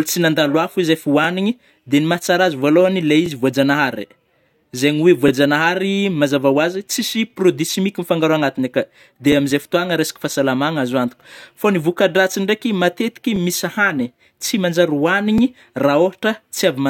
tsy nandalo afo izy efa ohaningy de ny mahatsara azy vôlôhany le izy voajanahary, zegny oe voajanahary mazava oazy tsisy produit chimique mifangaro anatigny akagny de amzai fotoagna resaka fahasalamagna azo antoko, fa ny vokadratsiny ndraiky matetiky misy hanigny tsy manjary oanigny ra ôhatra, tsy avy